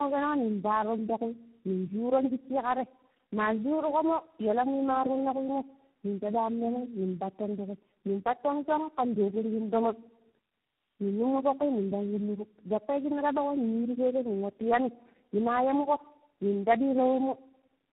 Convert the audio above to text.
peneng ning paaro takui nin shuran shiki katei ma shurumon yalami ma tura kuimo nin shaɗu am peneng nin patton tuƙui nin patton swang ƙan dogon shin tomon nin mummo foƙƙi mun dang wulluru gappai shine taɗuƙui nin miru shoje nin nwatu yami nima yamƙo nin taɗi ta womo